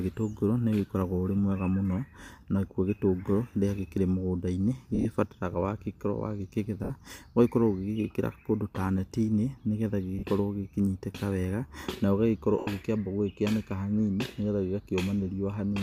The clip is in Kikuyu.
gĩtũngũrũ nĩ ũgĩkoragwo ũrĩ mwega mũno nakĩo gĩtũngũrũ rĩrĩa gĩkĩrĩ mũgũnda-inĩ gĩgĩbataraga wakoro ũgĩkĩgetha ũgakorwo ũgĩgĩkĩra kũndũ ta neti-inĩ nĩgetha gĩkorwo gĩkĩnyitĩka wega na ũgĩgĩkorwo ũgĩkĩamba gũkĩanĩka hanini nĩgetha gĩgakĩũma nĩ riũa hanini